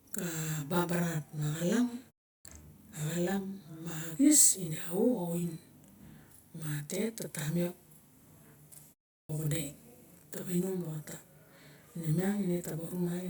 ka babarat na xalap xalap a xis a xa oin ma tet a tamiok ma xosdait tawinom loxotop ne miang ne ta ba orumang